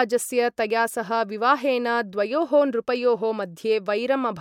तया सह विवाहेन द्वयोः नृपयोः मध्ये वैरम् अभवत्।